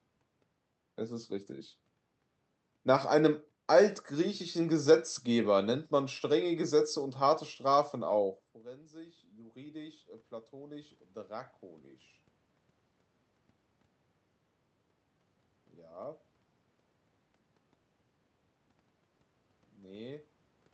Es ist richtig. Nach einem altgriechischen Gesetzgeber nennt man strenge Gesetze und harte Strafen auch. Forensisch, juridisch, äh, platonisch, drakonisch. Ja, nee.